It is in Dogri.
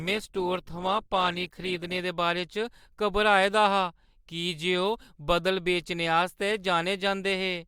में स्टोरै थमां पानी खरीदने दे बारे च घबराए दा हा की जे ओह् बदल बेचने आस्तै जाने जंदे हे।